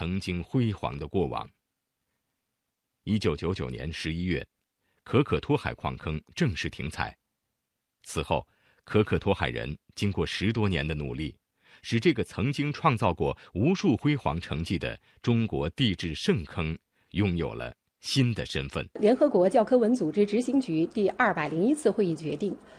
曾经辉煌的过往。一九九九年十一月，可可托海矿坑正式停采，此后，可可托海人经过十多年的努力，使这个曾经创造过无数辉煌成绩的中国地质圣坑拥有了。新的身份。联合国教科文组织执行局第二百零一次会议决定，